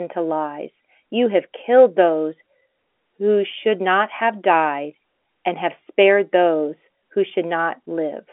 to lies, you have killed those who should not have died and have spared those who should not live.